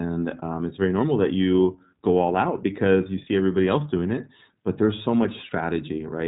and um, it's very normal that you go all out because you see everybody else doing it but there's so much strategy right